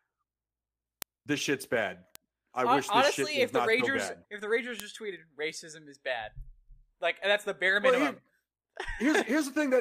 this shit's bad. I wish honestly, if the Rangers so if the Rangers just tweeted racism is bad, like that's the bare minimum. Well, here, here's here's the thing that